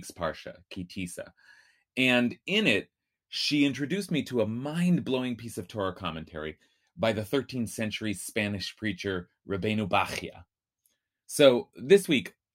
Parsha, Ki Tisa. And in it, she introduced me to a mind blowing piece of Torah commentary by the 13th century Spanish preacher Rabbeinu Bachya. So this week,